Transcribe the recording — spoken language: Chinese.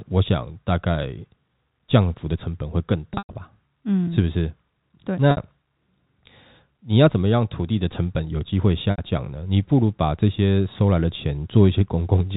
我想大概降幅的成本会更大吧？嗯，是不是？对。那。你要怎么样土地的成本有机会下降呢？你不如把这些收来的钱做一些公共